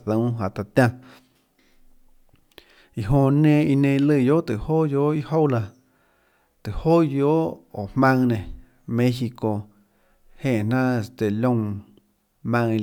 zuúnâ jaå taã tiánã iã jonã iã nenã nenã lùã guiohà tùhå joà guiohà iâ jouà laã tùhå joà guiohà óå jmaønã nénå méxico jeè jnanà este liónã maùnã iã